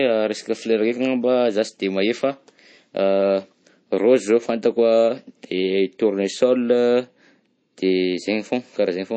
resaka folera heky angamba za tsy de mahay fa raozy zao fantako an, de tournesol an de zegny foagna, karaha zegny